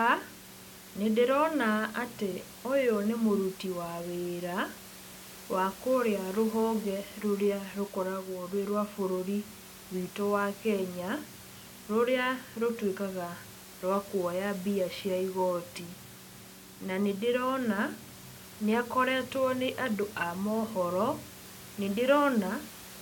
nĩndĩrona atĩ, ũyũ nĩ mũruti wa wĩra, wa kũrĩa rũhonge rũrĩa rũkoragwo rwĩrwa bũrũri witũ wa Kenya, rũrĩa rũtuĩkaga rwakuoya mbia cia igoti. Na nĩ ndĩrona, nĩ akoretwo nĩ andũ a mohoro. Nĩ ndĩrona